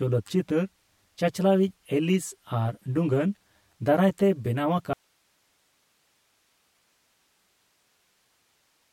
ᱪᱚᱞᱚᱛ ᱪᱤᱛᱟᱹᱨ ᱪᱟᱪᱞᱟᱣᱤᱡ ᱮᱞᱤᱥ ᱟᱨ ᱰᱩᱝᱜᱟᱱ ᱫᱟᱨᱟᱭ ᱛᱮ ᱵᱮᱱᱟᱣ ᱟᱠᱟᱱ